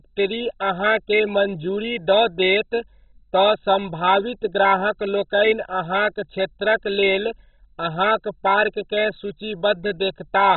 Directory अहाँकेँ मञ्जूरी दऽ देत, तऽ सम्भावित ग्राहकलोकनि अहाँक क्षेत्रक लेल अहाँक पार्ककेँ सूचीबद्ध देखताह।